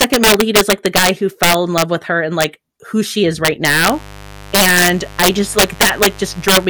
second male lead is like the guy who fell in love with her and like who she is right now and i just like that like just drove me